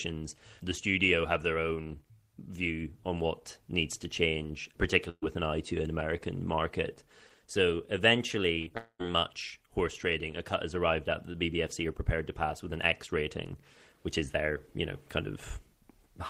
The studio have their own view on what needs to change, particularly with an eye to an American market. So eventually, much horse trading, a cut has arrived at the BBFC are prepared to pass with an X rating, which is their, you know, kind of